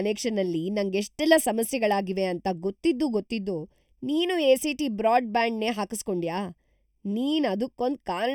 ಕನೆಕ್ಷನ್ನಲ್ಲಿ ನಂಗೆಷ್ಟೆಲ್ಲ ಸಮಸ್ಯೆಗಳಾಗಿವೆ ಅಂತ ಗೊತ್ತಿದ್ದೂ ಗೊತ್ತಿದ್ದೂ ನೀನೂ ಎ.ಸಿ.ಟಿ. ಬ್ರಾಡ್‌ಬ್ಯಾಂಡ್‌ನೇ ಹಾಕುಸ್ಕೊಂಡ್ಯಾ?! ನೀನ್ ಅದುಕ್ಕೊಂದ್‌ ಕಾರಣ